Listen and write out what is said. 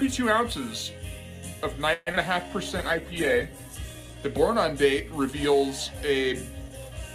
ounces of 9.5% IPA. The born on date reveals a